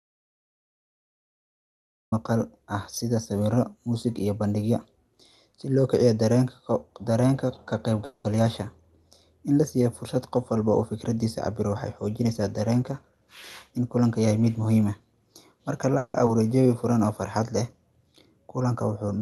maqal ah sida sawirro iyo muusig si loo kiciyo dareenka ka qaybgalayaasha. In la siiyo fursad qof walba oo fikradiisa cabbiro waxay xoojineysaa dareenka in kulanka yahay mid muhiim ah, marka la abuuro jawi furan oo farxad leh. Kulanku wuu